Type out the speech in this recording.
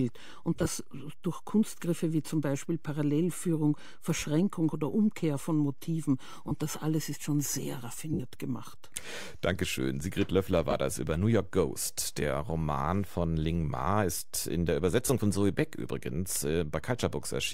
Und das durch Kunstgriffe wie zum Beispiel Parallelführung, Verschränkung oder Umkehr von Motiven. Und das alles ist schon sehr raffiniert gemacht. Dankeschön. Sigrid Löffler war das über New York Ghost. Der Roman von Ling Ma ist in der Übersetzung von Zoe Beck übrigens äh, bei Culture Books